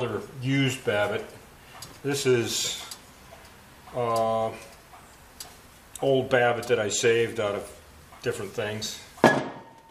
other used Babbitt. This is uh, old Babbitt that I saved out of different things. And